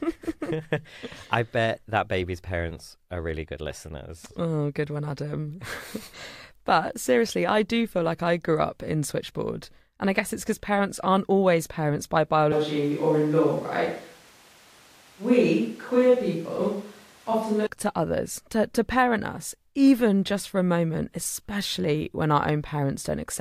I bet that baby's parents are really good listeners. Oh, good one, Adam. but seriously, I do feel like I grew up in Switchboard. And I guess it's because parents aren't always parents by biology or in law, right? We, queer people, often look to others to, to parent us, even just for a moment, especially when our own parents don't